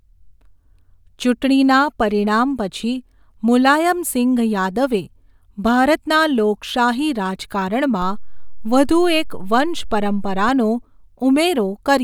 ચૂંટણીનાં પરિણામ પછી મુલાયમસિંઘ યાદવે, ભારતના લોકશાહી રાજકારણમાં, વઘુ એક વંશપરંપરાનો ઉમેરો